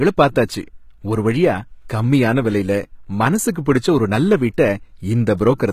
பார்த்தாச்சு. ஒரு வழியா கம்மியான விலையில மனசுக்கு பிடிச்ச ஒரு நல்ல வீட்ட இந்த புரோக்கர்